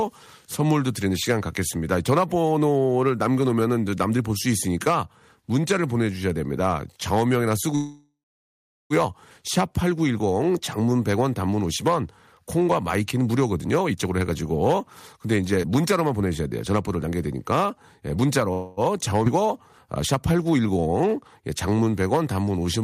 선물도 드리는 시간 갖겠습니다. 전화번호를 남겨놓으면은 남들이 볼 수 있으니까 문자를 보내주셔야 됩니다. 장원명이나 쓰고요. 샵 8910 장문 100원 단문 50원 콩과 마이킹 무료거든요. 이쪽으로 해가지고. 근데 이제 문자로만 보내셔야 돼요. 전화번호를 남겨야 되니까. 예, 문자로 장원명 쓰시고 아, 샵 8910 예, 장문 100원 단문